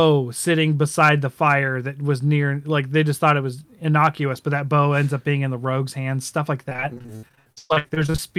sitting beside the fire that was near like they just thought it was innocuous but that bow ends up being in the rogue's hands stuff like that mm-hmm. so like there's a spear